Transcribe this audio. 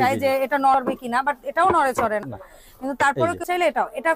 চায় যে এটা নরবে চড়বে কিনা বাট এটাও নড়ে চড়ে কিন্তু তারপরেও কেউ চাইলে এটাও এটা